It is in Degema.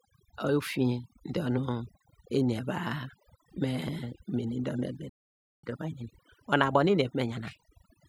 ofinye dor nu gbede uvia neni ona ubo nu eni eva me yan na,